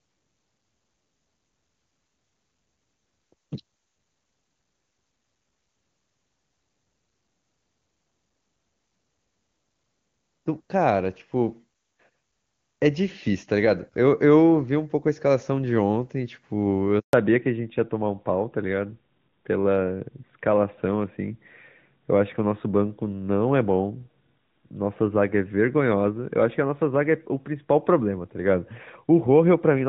Tu- cara, tipo, é difícil, tá ligado? Eu, eu vi um pouco a escalação de ontem, tipo, eu sabia que a gente ia tomar um pau, tá ligado? Pela escalação, assim. Eu acho que o nosso banco não é bom. Nossa zaga é vergonhosa. Eu acho que a nossa zaga é o principal problema, tá ligado? O Rojo pra mim